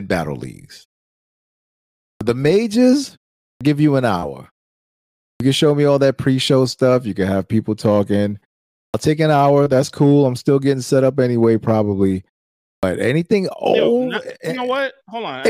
battle leagues. the majors, give you an hour. can show me all that pre-show stuff. You can have people talking. take an hour. That's cool. I'm still getting set up anyway, probably. But anything oh you know what? Hold on.